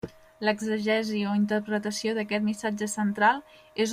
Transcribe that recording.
L'exegesi o interpretació d'aquest missatge central és